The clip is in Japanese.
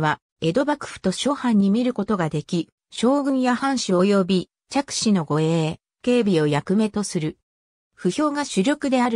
は、江戸幕府と諸藩に見ることができ、将軍や藩主及び、着手の護衛、警備を役目とする。不評が主力である